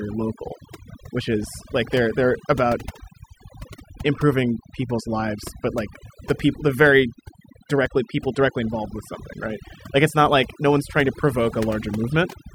local which is like they're they're about improving people's lives, but like the people, the very directly people directly involved with something, right? Like it's not like no one's trying to provoke a larger movement,